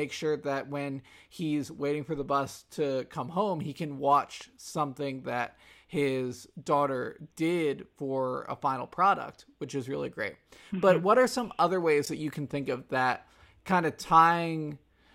sure that when he's waiting for the bus to come home, he can watch something that his daughter did for a final product, which is really great. Mm-hmm. But what are some other ways that you can think of that kind of tying